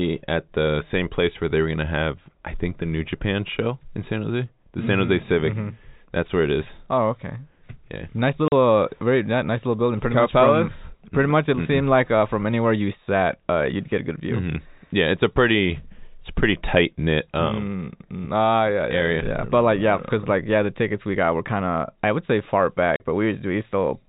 be at the same place where they were gonna have, I think, the New Japan show in San Jose, the San Jose mm-hmm. Civic. Mm-hmm. That's where it is. Oh, okay. Yeah. Nice little, uh, very nice little building. Pretty Cow much Palace? From, pretty much it mm-hmm. seemed like uh, from anywhere you sat, uh, you'd get a good view. Mhm. Yeah, it's a pretty it's a pretty tight knit um Mm, yeah, yeah, area. yeah. But like, yeah, because like, yeah, the tickets we got were kind of, I would say, far back, but we we still